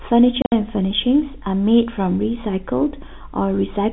furniture and furnishings are made from recycled or recyclable